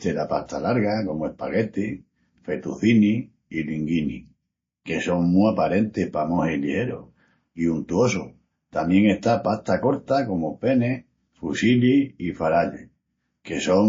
la pasta larga comu espaguetis, fettuccinis i linguinis, que son mu aparentis pa mojis ligerus i untuosus. Tamién está pasta corta comu penne, fusilli i farfalle, que son